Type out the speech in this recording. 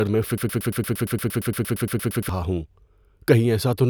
درد میں فکر رہا ہوں۔ کہیں ایسا تو